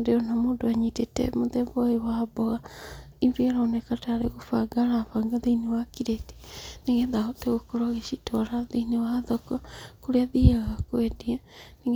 ndĩrona mũndũ anyitĩte muthemba ũyũ wa mboga, iria aroneka ta arĩ gũbanga arabanga thĩinĩ wa kirĩti, ni getha ahote gũkorwo agĩcitwara thĩ-inĩ wa thoko, kũrĩa athiaga kwendia, ni